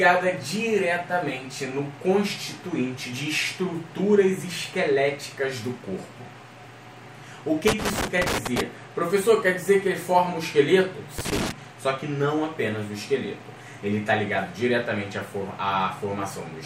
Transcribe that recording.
ligada diretamente no constituinte de estruturas esqueléticas do corpo. O que, que isso quer dizer? Professor, quer dizer que ele forma o esqueleto? Sim, só que não apenas o esqueleto. Ele está ligado diretamente à, for à formação do